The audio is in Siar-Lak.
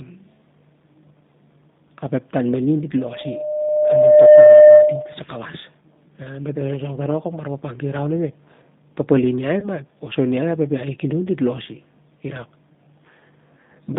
ap ep tan mani dit los arin lo timba tintin dt los i ap diat a sosong tar ma bar papa giraun onep oson iai ap ep papalin iai ap ep iai kidiil dit los i